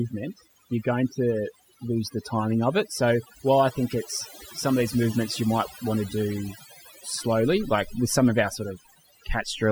movement, you're going to lose the timing of it. So while I think it's some of these movements you might want to do slowly, like with some of our sort of catch